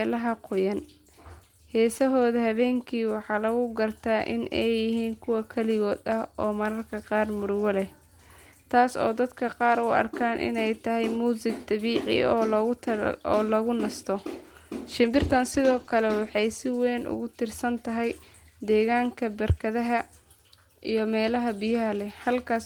meelaha qoyan. Heesahooda habeenkii waxaa lagu gartaa in ay yihiin kuwo kaligood ah oo mararka qaar murugo leh, taas oo dadka qaar u arkaan inay tahay muusig dabiici ah oo lagu nasto. Shimbirtan sidoo kale waxay si weyn ugu tiirsan tahay deegaanka barkadaha iyo meelaha biyaha leh, halkaas